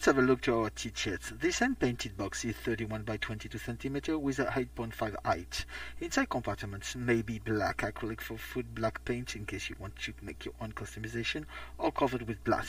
have a look to our tea chests. This hand-painted box is 31 by 22 cm with a 8.5 height. Inside compartments may be black acrylic for food, black paint in case you want to make your own customization or covered with glass